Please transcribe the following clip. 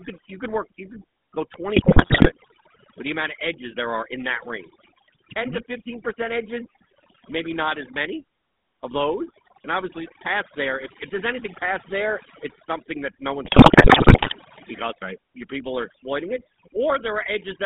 could you could work you could go twenty four seven with the amount of edges there are in that range. 10 mm-hmm. to fifteen percent edges, maybe not as many of those. And obviously, past there, if, if there's anything past there, it's something that no one's talking about because right. your people are exploiting it. Or there are edges that